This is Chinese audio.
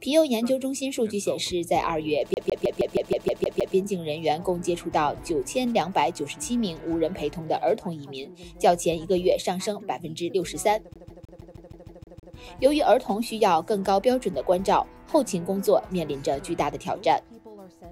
皮尤研究中心数据显示，在二月，边境人员共接触到九千两百九十七名无人陪同的儿童移民，较前一个月上升百分之六十三。由于儿童。需要更高标准的关照，后勤工作面临着巨大的挑战。